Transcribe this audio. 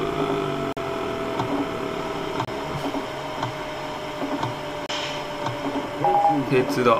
鉄だ